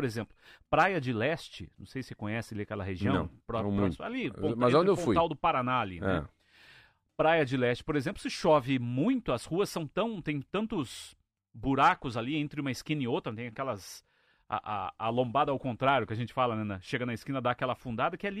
exemplo, Praia de Leste, não sei se conhece ali aquela região, não, não, próximo, ali, ponto, mas onde eu fui? Pontal do Paraná ali, né? É. Praia de Leste, por exemplo, se chove muito, as ruas são tão. tem tantos buracos ali entre uma esquina e outra, tem aquelas a, a, a, lombada ao contrário, que a gente fala, né, chega na esquina, dá aquela afundada, que ali